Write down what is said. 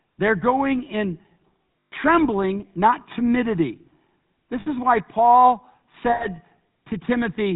They're going in trembling, not timidity. This is why Paul said to Timothy,